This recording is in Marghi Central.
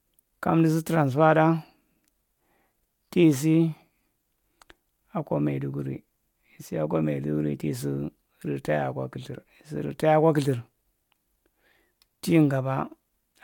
kamdu su tranfaa tda tisi akwa maiduguri isiya kwa maiduguri isyaa kwa maiduguri tisi retaya akwa kathir asisi retaya akkwa kathir ti ngaɓɓaɗ